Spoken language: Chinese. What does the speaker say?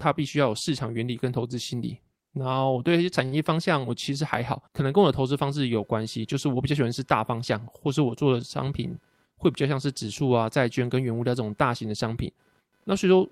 它必须要有市场原理跟投资心理。然后我对一些产业方向我其实还好，可能跟我的投资方式有关系，就是我比较喜欢是大方向，或是我做的商品会比较像是指数啊、债券跟原物料这种大型的商品。那所以说我自